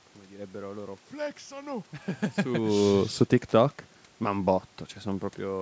come direbbero loro, flexano su, su, TikTok, ma un botto, cioè sono proprio